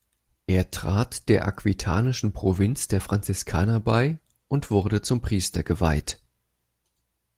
Er trat der aquitanischen Provinz der Franziskaner bei und wurde zum Priester geweiht.